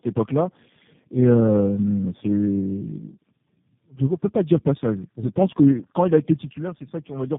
époque-là. Et euh, c'est. Je ne peux pas dire passage. Je pense que quand il a été titulaire, c'est ça qu'on va dire